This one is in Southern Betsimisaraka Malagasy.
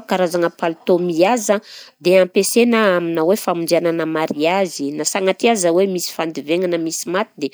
karazagna palitao mihaza dia ampiasaina amini hoe famonjianana mariazy na sagnatria aza hoe misy fandivegnana misy maty, dia